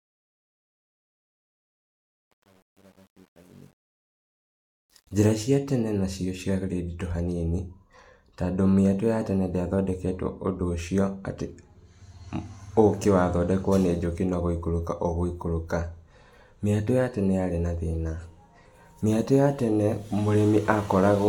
no kũrogota arogotaga ũkĩ, akawĩkĩra gacubainĩ. Njĩra cia tene nacio ciarĩ nditũ hanini, tondũ mĩatũ ya tene ndĩathondeketwo ũndũ ũcio atĩ ũkĩ wa thondekwo nĩ njukĩ no gũikũrũka ũgũikũrũka. Mĩatũ ya tene yarĩ na thĩna. Mĩatũ ya tene mũrĩmĩ akoragwo